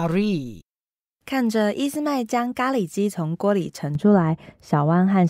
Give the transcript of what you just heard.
喱，看着伊斯麦将咖喱鸡从锅里盛出来，小汪和